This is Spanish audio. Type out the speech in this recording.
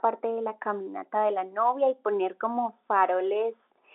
parte de la caminata de la novia, y poner como faroles